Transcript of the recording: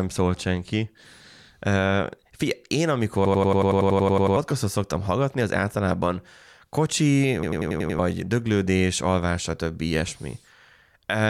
szólt senki. figyelj, én amikor, podcastot szoktam hallgatni, az általában kocsi, vagy döglődés, alvás, stb. ilyesmi.